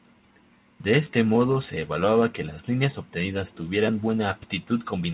De este modo se evaluaba que las líneas obtenidas tuvieran buena aptitud